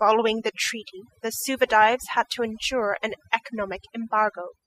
Following that treaty the Suvadives had to endure an economic embargo.